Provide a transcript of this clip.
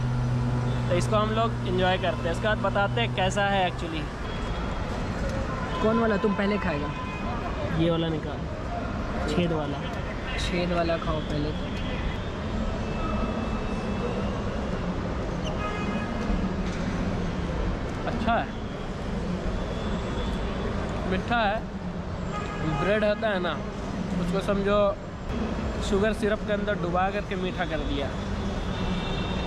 तो इसको हम लोग इन्जॉय करते हैं उसके बाद बताते हैं कैसा है एक्चुअली कौन वाला तुम पहले खाएगा ये वाला नहीं खा छेद वाला छेद वाला खाओ पहले तो अच्छा है मीठा है ब्रेड होता है ना उसको समझो शुगर सिरप के अंदर डुबा करके मीठा कर दिया